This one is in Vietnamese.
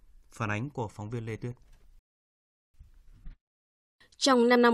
Phản ánh của phóng viên Lê Tuyết. Trong 5 năm